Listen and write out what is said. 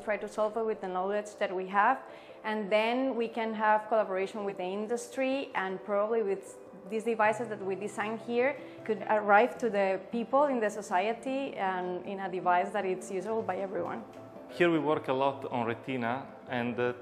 try to solve it with the knowledge that we have and then we can have collaboration with the industry and probably with these devices that we design here could arrive to the people in the society and in a device that it's usable by everyone. Here we work a lot on retina and uh,